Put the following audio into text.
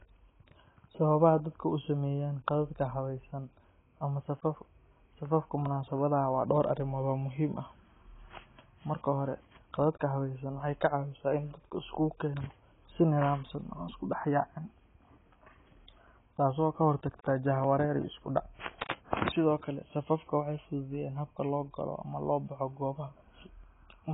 Sababaha dadka u sameyaan qadadka habaysan ama safafka munaasabadaha waa dhowr arrimood oo muhiim ah. Marka hore, qadadka habaysan waxay ka caawisaa in dadka la isugu keeno si nidaamsan oo aan isku dhex yaacin, taasoo ka hortagta jahwareer iyo isku dhac. Sidoo kale, safafka waxay fududeeyaan habka loo galo ama loo baxo goobaha